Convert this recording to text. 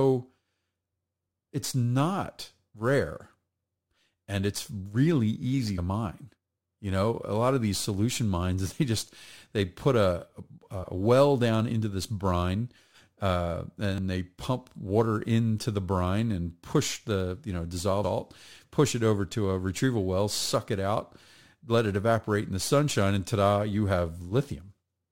So it's not rare and it's really easy to mine. You know, a lot of these solution mines, they just, they put a, a, well down into this brine uh, and they pump water into the brine and push the, you know, dissolve salt, push it over to a retrieval well, suck it out, let it evaporate in the sunshine, and ta-da, you have lithium.